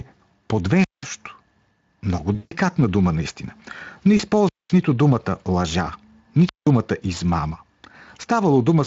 подвеждащо. Много деликатна дума наистина. Не използват нито думата лъжа, нито думата измама. Ставало дума